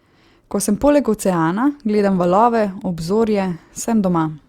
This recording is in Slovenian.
Ko sem poleg oceana, gledam valove, obzorje, sem doma.